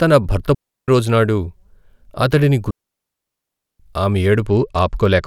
తన భర్త పుట్టినరోజునాడు అతడిని ఆమె ఏడుపు ఆపులేకపోయింది.